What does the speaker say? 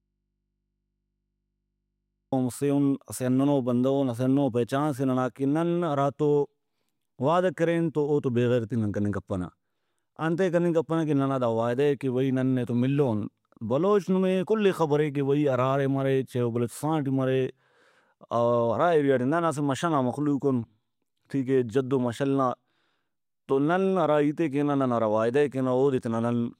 قوم سے اُن اسہ ہندنو بندغُن اسہ ہندنو پہچان سے ننا کہ نن ہرا تو وعدہ کرین تو او تو بے غیرتی نن کننگ کپنہ انتئے کننگ کپنہ کہ ننا دا وعدہ اے کہ بھئی نن نے تو ملون بلوچ نمے کلے خبرے کہ بھئی ہراڑے مرے چائے او بلوچستان ٹی مرے او ہرا ایریاٹی نن اسہ مَش ئنا مخلوق اُن ٹھیک اے جد ؤ مشل نا تو نن ہرا ہیتے کینہ نن ہرا وعدہ ئے کینہ اودے تینا نن